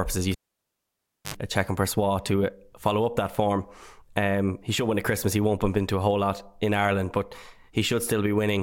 purposes, you a Chacun Pour Soi to uh, follow up that form. Um, he should win at Christmas. He won't bump into a whole lot in Ireland, but he should still be winning.